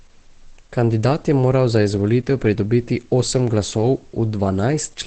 Kandidat je moral za izvolitev pridobiti osem glasov v dvanajstčlanskem